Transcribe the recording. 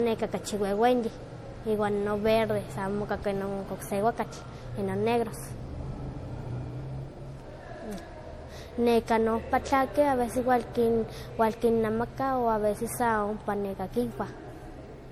neka kachi wewenyih iwa no verdes, nokahki inon okse awakatl, inon negros. Nekan ohpa tlaki wal ki walkinemaka o a veces san ompa kinkuah.